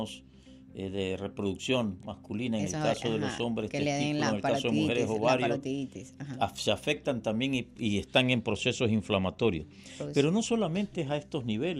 eh, de reproducción masculina en el caso de los hombres, testículos, en el caso de mujeres ovarios, se afectan también y, están en procesos inflamatorios. Pero no solamente a estos niveles,